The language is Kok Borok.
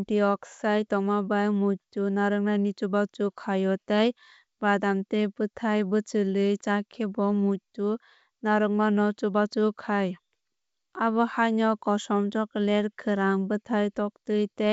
anti oxidant tongmabai muitu narwugnani chubachu khai o tei badam tei bwthai bwchwlwui chakhe bo muitu narwugmano chubachu khai. Abo haino kosom chocolate kwkhrang blai toktui tei